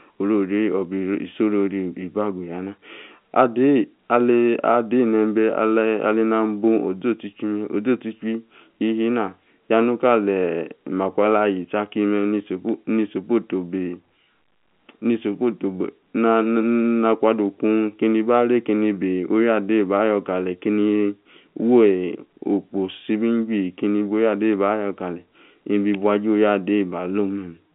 ada eyi nembe ali na bun ozorichwi me, ozorichwi ishi na ya nu kale̱ makwa la yese aki me ni suppose obe na kuade kani bare bi owi ada ba yo kale keni wa okposi chuii, bo owii ada ba yo kali ebi bu eyi owi ade e alom meme